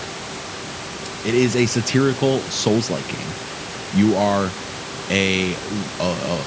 It is a satirical Souls-like game. You are a, a, a,